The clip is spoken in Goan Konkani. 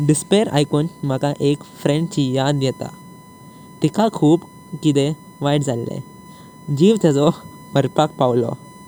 डिस्पेयर ऐकून मका एक फ्रेंड ची याद येता। तिकां खूप किदें वाईत जालें। जीव तेंजो मरणक पाविलों।